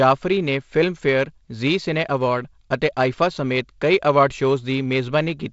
ਜਾਫਰੀ ਨੇ Filmfare, Zee Cine award ਅਤੇ IIFA ਸਮੇਤ ਕਈ ਅਵਾਰਡ ਸ਼ੋਅ ਦੀ ਮੇਜ਼ਬਾਨੀ